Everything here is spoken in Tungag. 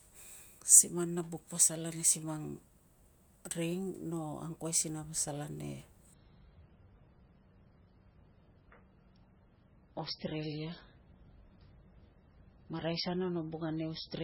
Si man no buk pasal ane mang ring no angkuai si na pasal ane ostrelia. Maraisa na no buk pasal ane osterelia